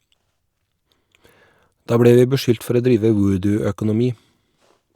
Da ble vi beskyldt for å drive voodooøkonomi.